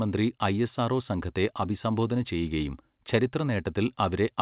ISRO സംഘത്തെ അഭിസംബോധന ചെയ്യുകയും, ചരിത്ര നേട്ടത്തിൽ അവരെ